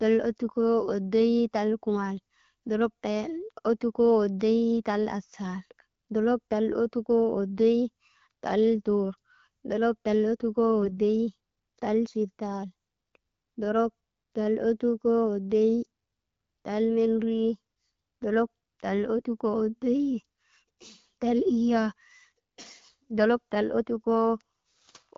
oddoy tal asaal, dolok tal ottukoo oddoy tal tuur, dolok tal ottukoo oddoy tal sittal, dolok tal ottukoo oddoy tal mendrii, dolok tal ottukoo oddoy tal iyyaa, dolok tal ottukoo